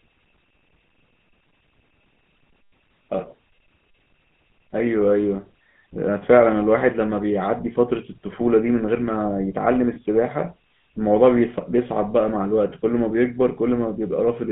ايوه ايوه آه، فعلا الواحد لما بيعدي فترة الطفولة دي من غير ما يتعلم السباحة الموضوع بيص- بيصعب بقى مع الوقت كل ما بيكبر كل ما بيبقى رافض